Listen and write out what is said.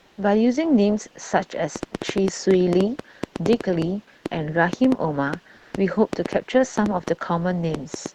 by using names such as Chee Swee Lee Dick Lee and Rahim Omar we hope to capture some of the common names